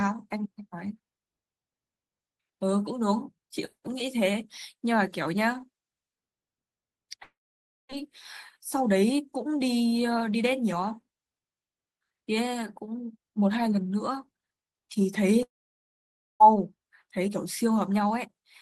sao em em nói ừ cũng đúng chị cũng nghĩ thế nhưng mà kiểu nhá đấy sau đấy cũng đi ờ, đi đến nhiều không? đi date cũng một hai lần nữa thì thấy nhau thấy kiểu siêu hợp nhau ấy